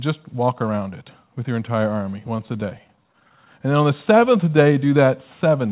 just walk around it with your entire army once a day. And then on the seventh day, do that seven